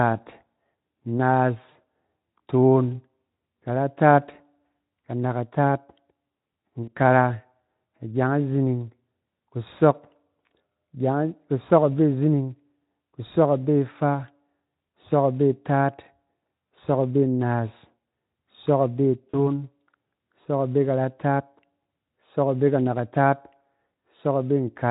taat, naas, toon, karataat, kanakataat, nkara, agyeng azining, kusok, gyeng a-, kusok abe zining, kusok abe faa, kusɔk abe taat, kusɔk abe naas, kusɔk abe toon, kusɔk abe karataat, kusɔk abe kanakataat, kusɔk abe nkara,